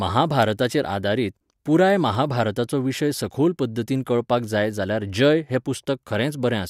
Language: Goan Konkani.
महाभारताचेर आदारीत, पुराय महाभारताचो विशय सखोल पद्दतीन कळपाक जाय जाल्यार 'जय' हें पुस्तक खरेंच बरें आसा.